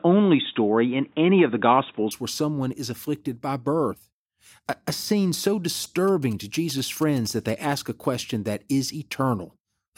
only story in any of the Gospels where someone is afflicted by birth a, a scene so disturbing to Jesus' friends that they ask a question that is eternal